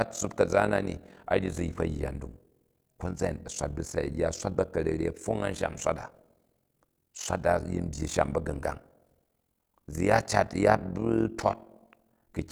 tssup ka̱za na ni, a ryi zi kpa yya ndung. Konzan a̱yi a swat bu sai rya a̱ swat ba̱ ka̱rere a̱ pfong an sham swat a. Swat a yin byyi sham ba̱gu̱ngang. Zi ya cat u̱ ya tot. Ku